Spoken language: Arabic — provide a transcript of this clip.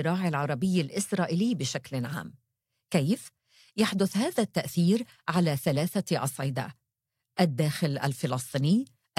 الصراع العربي الإسرائيلي بشكل عام. كيف؟ يحدث هذا التأثير على ثلاثة أصعدة: الداخل الفلسطيني،